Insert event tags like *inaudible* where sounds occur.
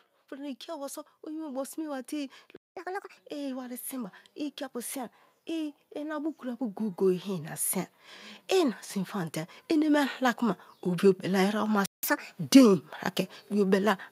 inbo sime ba te lokoloko iwari sinba i ikiapu sin ba ina bu kura apu goge-e j ina sin, i ina sin kuma eneme la kuna *unintelligible* dein a ke biobelai